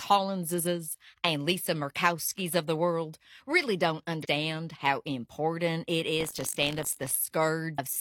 Collinses and Lisa Murkowskis of the world really don't understand how important it is to stand against the scourge of